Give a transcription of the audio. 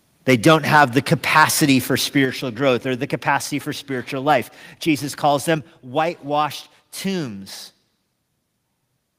They don't have the capacity for spiritual growth or the capacity for spiritual life. Jesus calls them whitewashed tombs.